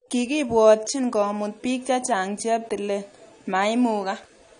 Kikibwotchin komut bik chechang cheptilet .Maimukak